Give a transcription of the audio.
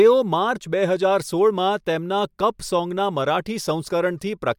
તેઓ માર્ચ બે હજાર સોળમાં તેમના 'કપ સોંગ' ના મરાઠી સંસ્કરણથી